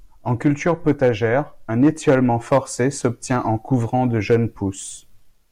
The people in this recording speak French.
En culture potagère, un étiolement forcé s'obtient en couvrant de jeunes pousses.